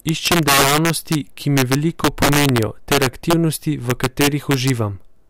Iščem dejavnosti, ki mi veliko pomenijo, ter aktivnosti, v katerih uživam.